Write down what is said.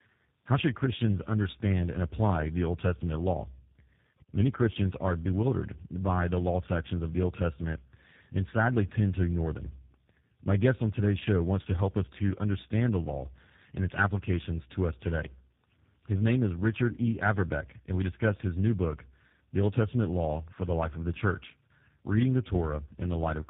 How should Christians understand and apply the Old Testament law? Many Christians are bewildered by the law sections of the Old Testament and sadly tend to ignore them. My guest on today's show wants to help us to understand the law and its applications to us today. His name is Richard E. Averbeck, and we discussed his new book, The Old Testament Law for the Life of the Church Reading the Torah in the Light of